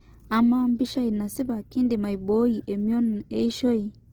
Ama mpishai nasipa kidim aiboi emion eishoi?